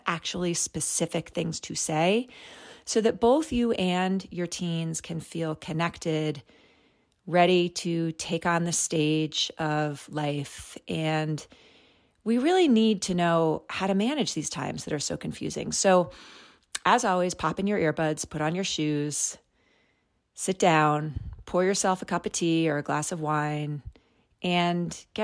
actually specific things to say, so that both you and your teens can feel connected ready to take on the stage of life. And we really need to know how to manage these times that are so confusing. So, as always, pop in your earbuds, put on your shoes, sit down, pour yourself a cup of tea or a glass of wine, and get